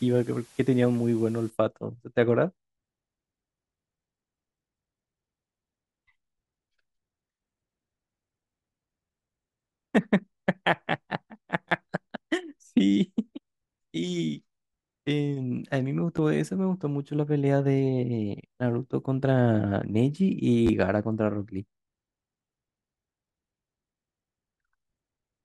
Kiba, que, que tenía un muy buen olfato. ¿Te acuerdas? Sí, y em, a mí me gustó eso, me gustó mucho la pelea de Naruto contra Neji y Gaara contra Rock Lee.